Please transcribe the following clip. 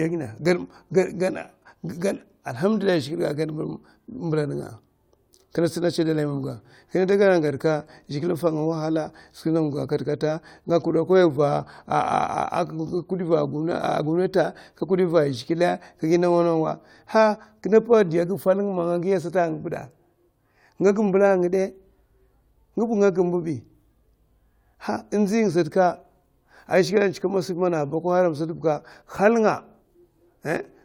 ginè gana gana. allahamdillahi zhigilè ga aka gan. kinè tsina kadè dalay mamgakinè da gada, gadka zhilè finga a wahala bi, skwi nawa nga kudakonva a zhigilè nga kudakonva a gomnati, kinè gi nawa nawa nawa ha, kinè rikda fanga nga ma nga giya sata a kinè bèda. nga gu mbèla nga dè. nga mbèla kabi ndzinga sata ka a zhigilè a tsuko a hal mana a boko haram sata bèka halnga,